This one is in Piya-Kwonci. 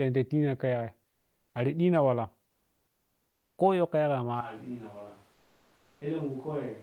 da datti ne a kai ai ari ɗinan walam kho yo kha yagai ari ɗina walam alenkhu khawai